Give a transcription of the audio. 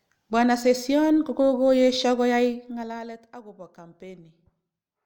Bwana Session kokokoyesho koyai nga'lalet okobo kampeni